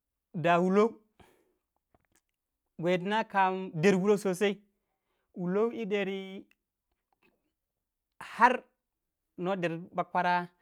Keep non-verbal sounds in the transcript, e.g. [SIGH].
da wulow gwei dina kam der wulow [UNINTELLIGIBLE] wulow wu deri har no der bakwara